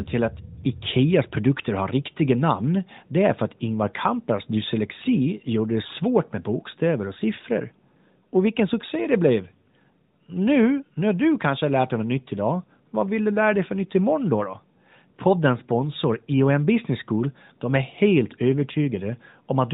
till att Ikeas produkter har riktiga namn, det är för att Ingvar Kamprads dyslexi gjorde det svårt med bokstäver och siffror. Och vilken succé det blev! Nu, när du kanske har lärt dig något nytt idag, vad vill du lära dig för nytt imorgon då? då? Poddens sponsor IOM e Business School, de är helt övertygade om att